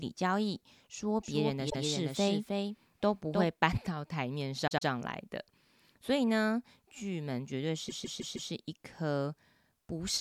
里交易、说别人的是非，都不会搬 到台面上来的。所以呢，巨门绝对是一颗不是